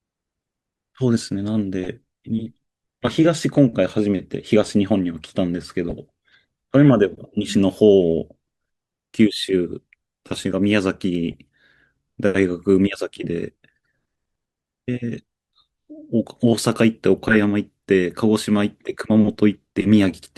そうですね。なんで、に、まあ、東、今回初めて東日本には来たんですけど、それまでは西の方九州、私が宮崎、大学宮崎で、で、お大阪行って、岡山行って、鹿児島行って、熊本行って、宮城来て、